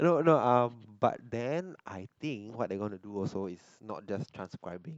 no no um but then I think what they gonna do is not just transcribing